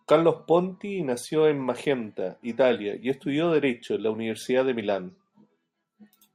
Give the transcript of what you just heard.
Carlo Ponti nació en Magenta, Italia y estudió derecho en la Universidad de Milán.